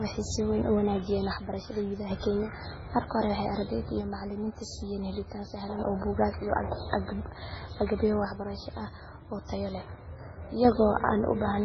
waxay si weyn u wanaajiyeen waxbarashada gudaha Kenya. Marka hore, waxay ardayda iyo macallimiinta siiyeen helitaan sahlan oo buugaag iyo agabyo waxbarasho ah oo tayo leh iyagoo aan u baahnayn